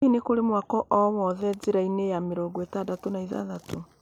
Hihi nĩ kũrĩ mwako o wothe njiĩra-inĩ ya mĩrongo ĩtandatũ na ithathatũ